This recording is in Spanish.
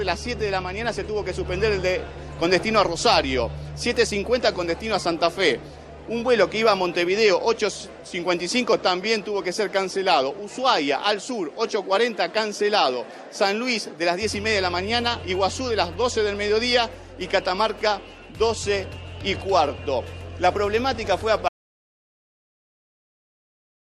de las 7 de la mañana se tuvo que suspender el de con destino a Rosario, 7.50 con destino a Santa Fe, un vuelo que iba a Montevideo 8.55 también tuvo que ser cancelado. Ushuaia al sur 8.40 cancelado. San Luis de las 10 y media de la mañana, Iguazú de las 12 del mediodía y Catamarca 12 y cuarto. La problemática fue a